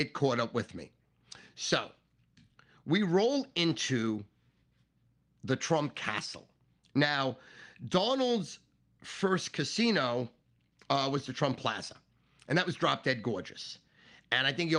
it caught up with me. So we roll into the Trump Castle. Now, Donald's first casino uh, was the Trump Plaza, and that was drop dead gorgeous. And I think he